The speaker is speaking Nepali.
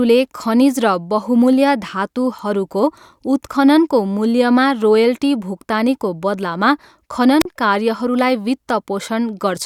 खनिज र बहुमूल्य धातुहरूको उत्खननको मूल्यमा रोयल्टी भुक्तानीको बदलामा खनन कार्यहरूलाई वित्तपोषण गर्छन्।